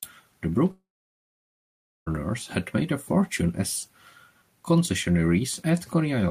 The Brooklyn entrepreneurs had made a fortune as concessionaires at Coney